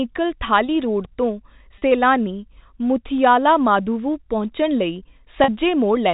Anekal Thali road ਤੋਂ, ਸੈਲਾਨੀ ਮੁਥਿਯਾਲਾਮਾਦੁਵੁ ਪਹੁੰਚਣ ਲਈ ਸੱਜੇ ਮੋੜ